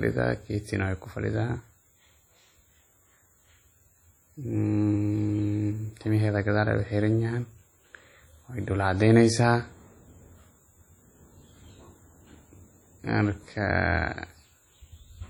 fadida kati way ku fadida, aa timahada gadal aya uxirayay, way dol cadaynasah, marka.